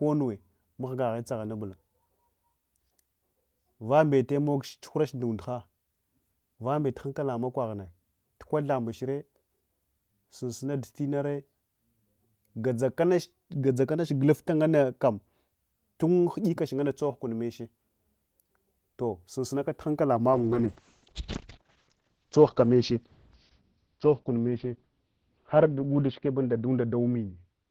konnuwe mahgahe tsahanuvul vambetche tawurache ndunduha vambete hankala makwahana tukwaghambuchre sunsuna dudefre gadzakana gulfta ngannekam tunghuɗikache tsohul meche toh, sunsunaka tuhankala makwa nganne tsohka meche, tsohukun meche hardun shikeb daɗun hukun mech hardun shikeb daɗun nda da’umma